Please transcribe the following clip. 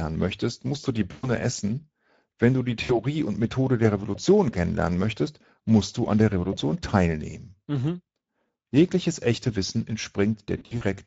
möchtest, musst du die Birne essen. Wenn du die Theorie und Methode der Revolution kennenlernen möchtest, musst du an der Revolution teilnehmen. Mhm. Jegliches echte Wissen entspringt der direkten